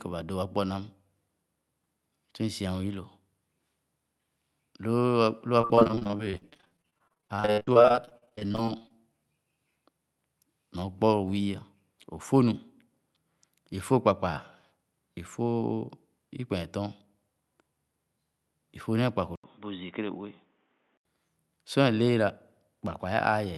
kɔ ba dōō akpor-nam. sor i si’an wii lō. Lōō, lō akpor-nam, nyor-béé āā’e lūa e-aɔɔ nɔ o’kpor o,’wii ā, o’foh nu. I fōh kpakpaa, i fōh ikpɛɛtɔn, i foh nee akpakuru bu zii kere nle Sor é leera kpakpaa ē āā yɛɛ,